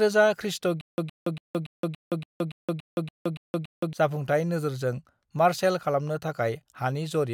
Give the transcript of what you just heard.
1000 खृ.गिबियाव जाफुंथाय नोजोरजों मार्शेल खालामनो थाखाय हानि जरिप